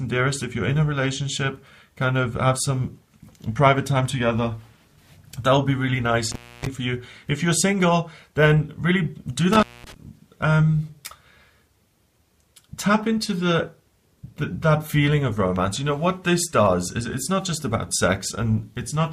and dearest. If you're in a relationship, kind of have some private time together that will be really nice for you. If you're single, then really do Um, tap into the, the, that feeling of romance. You know what this does is it's not just about sex and it's not